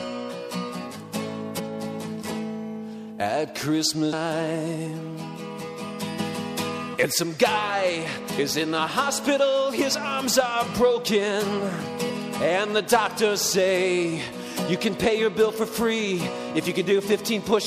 At Christmas time. And some guy is in the hospital, his arms are broken. And the doctors say, you can pay your bill for free if you can do 15 push